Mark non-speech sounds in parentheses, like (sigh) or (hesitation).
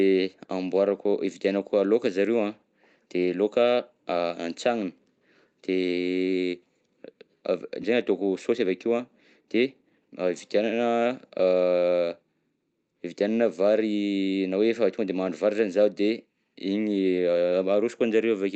(hesitation) amboarako, ividianako lôka zareo an, de lôka antsagnina, (hesitation) de amizay ataoko saosy avy akeo an, de mba ividianana (hesitation) ividianana vary na hoe efa tonga de mahandro vary zany zaho de igny mba arosoko anjareo avy